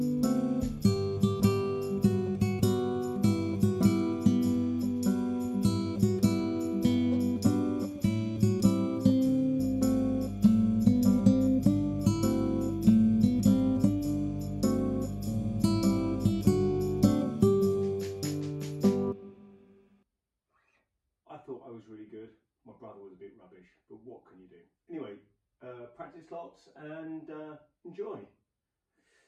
I was really good. My brother was a bit rubbish, but what can you do? Anyway, uh, practice lots and uh, enjoy.